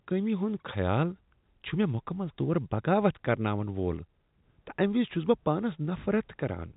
ہند خیال چھ مےٚمکمل طور بغاوت کرناون وول تہٕ امہ وِز چھُس بہ پانس نفرت کران۔